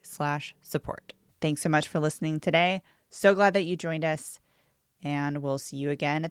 slash support. Thanks so much for listening today. So glad that you joined us, and we'll see you again at